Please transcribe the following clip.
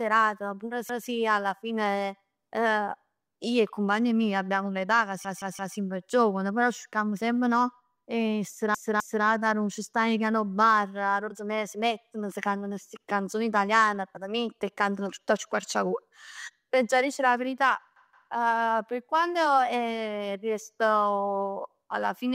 serata pure se alla fine, ij e 'e cumpagna meje tenimm n'età ca simm giovan, però cercamm semp no? E cercà 'e serat addò c' sta 'o piano bar, addò s' metten, s' cantano ste canzon italian, cà t' miett e te cantano tutt squarciagol. T'aggia dicere 'a verità, pe quando resto, alla fine